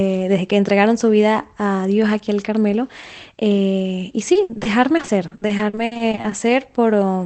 desde que entregaron su vida a Dios aquí al Carmelo. y sí, dejarme hacer, dejarme hacer por, oh,